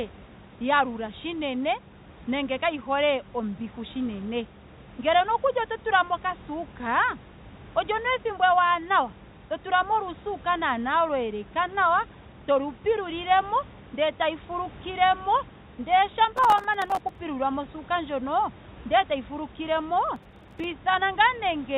ya lula shinene nenge kayi hole ombihu shinene. Ngele nokuli oto tulamo okasuuka olyo nee ethimbo ewanawa to tulamo olusuuka naana lweeleka nawa tolu pilulilemo ndele tayi fulukilemo. Ndele shampa wa mana oku pilulilamo osuuka ndjono ndele etayi fulukilemo. twiithana nee nando